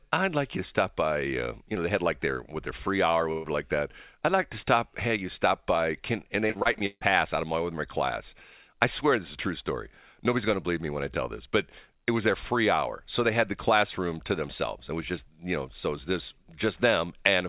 "I'd like you to stop by." Uh, you know, they had like their with their free hour or whatever like that. I'd like to stop. Hey, you stop by. Can and they'd write me a pass out of my with my class. I swear this is a true story. Nobody's going to believe me when I tell this, but it was their free hour. So they had the classroom to themselves. It was just, you know, so it's this just them. And of